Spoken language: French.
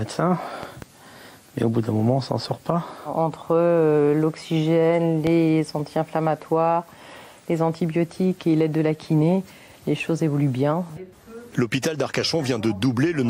médecin. Mais au bout d'un moment, on s'en sort pas. Entre euh, l'oxygène, les anti-inflammatoires, les antibiotiques et l'aide de la kiné, les choses évoluent bien. L'hôpital d'Arcachon vient de doubler le